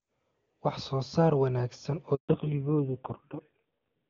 wax soo saar wanaagsan oo dakhligoodu kordho